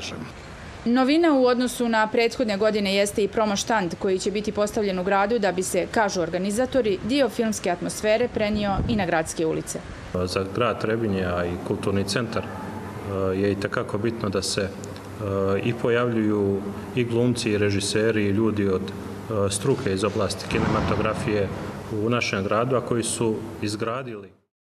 Novina u odnosu na prethodne godine jeste i promo štand koji će biti postavljen u gradu da bi se, kažu organizatori, dio filmske atmosfere prenio i na gradske ulice. Za grad Trebinje, a i kulturni centar e, je i takako bitno da se Eh, i pojavljuju i glumci, i režiseri, i ljudi od eh, struke iz oblasti kinematografije u našem gradu, a koji su izgradili